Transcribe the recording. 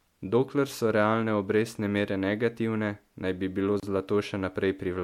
Dokler so realne obrestne mere negativne, naj bi bilo zlato še naprej